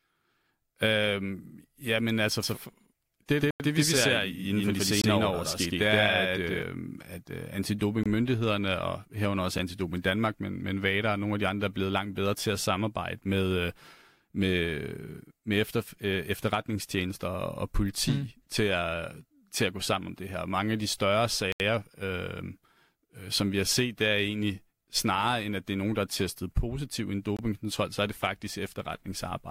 Øhm, jamen altså, det, det vi ser inden for de senere år, der er sket, det er, at, øh, at øh, antidopingmyndighederne, og herunder også Antidoping Danmark, men, men VADA og nogle af de andre, er blevet langt bedre til at samarbejde med, øh, med, med efter, øh, efterretningstjenester og, og politi mm. til, at, til at gå sammen om det her. Mange af de større sager... Øh, øh, som vi har set, det er egentlig snarere end at det er nogen, der er testet positiv i en dopingkontrol, så er det faktisk efterretningsarbejde.